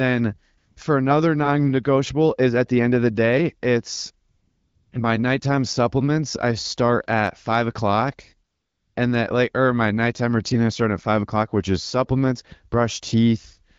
then for another non negotiable is at the end of the day, it's my nighttime supplements I start at five o'clock, and that like or my nighttime routine I start at five o'clock, which is supplements, brush teeth,